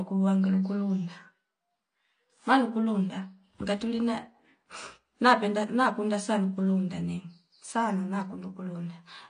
kuvanga lekulunda malu kulunda ngatu lina napenda napunda san nkukunda nemwi sana nana kulu kulunda